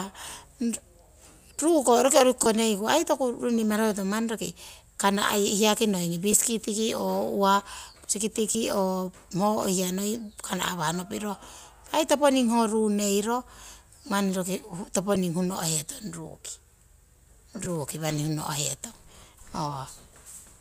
ruu ko roki oruki neiku toku ai mirahu worohetong, manni roki hiyaki noiki pusikiti oo uwaki, ho hiya noi kana'wah nopiro impa ai ho ruu toponing neiro. manni roki toponing honuhetong ruki